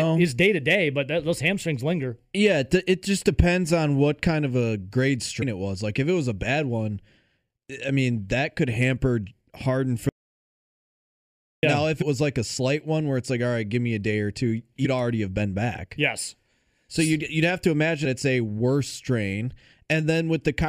no. he's day to day, but that, those hamstrings linger. Yeah, it, it just depends on what kind of a grade strain it was. Like if it was a bad one, I mean that could hamper Harden for Yeah. Now if was like a slight one where it's like, all right, give me a day or two, you'd already have been back. Yes. So you'd you'd have to imagine it's a worse strain, and then with the